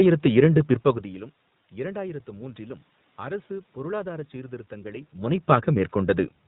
இரண்டாயிரத்து இரண்டு பிற்பகுதியிலும் இரண்டாயிரத்து மூன்றிலும் அரசு பொருளாதாரச் சீர்திருத்தங்களை முனைப்பாக மேற்கொண்டது.